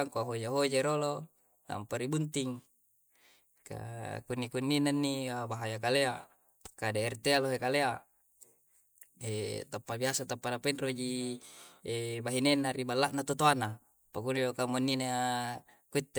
kua hoja-hojai rolo nampa ri bunting. Ka kunni-kunnina inni, abahaya kalea', kade ertea lohe kalea' tappa biasa tappa' napainroji bahinenna ri balla'na tutoana. Pakunni kamunnina kuitte